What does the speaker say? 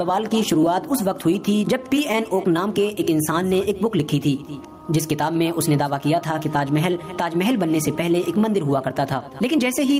बवाल की शुरुआत उस वक्त हुई थी जब पी एन ओक नाम के एक इंसान ने एक बुक लिखी थी जिस किताब में उसने दावा किया था कि ताजमहल ताजमहल बनने से पहले एक मंदिर हुआ करता था लेकिन जैसे ही